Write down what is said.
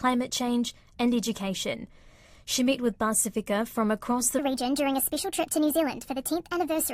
climate change and education. She met with Pasifika from across the region during a special trip to New Zealand for the 10th anniversary